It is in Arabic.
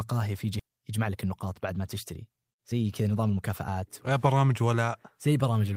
المقاهي في يجمع لك النقاط بعد ما تشتري زي كذا نظام المكافآت و... برامج ولاء زي برامج